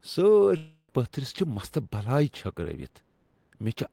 سٲرۍسٕے پٔتھرس چھ مستہٕ بلاے چھٔکرٲوتھ۔ مےٚ چھےٚ